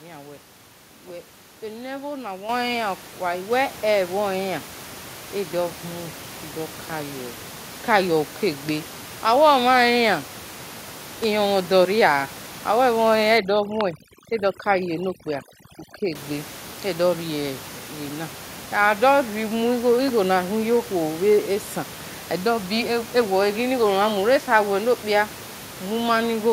enebhona uwe olenyan, owe eh, ogha wi orihan lenyan ilamhan-do ria ogha we olenyan edo muen, eka ye-nokpia ukegbe edoriena egha domu igho na muyi okhue bhe, esabo ta me-nokpia mui